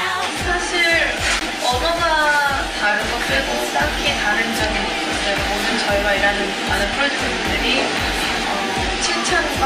out. 사실 언어가 다른 것 빼고 딱히 다른 점이 없어요. 모든 저희가 일하는 많은 프로젝트들이